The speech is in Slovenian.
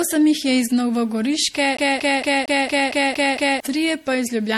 Osem jih je iz novogoriške, trije pa iz